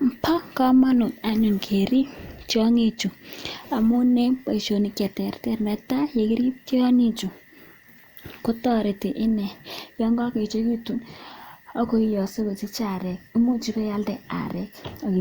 pakamuun kerip tiangi chuu amun tariti icheeck yakakoechikitu komuch inyoru areek